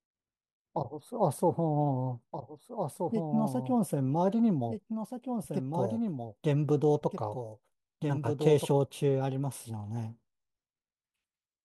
そあ、そう。で、城崎温泉、周りにも結構、玄武洞とか、なんか景勝地ありますよね。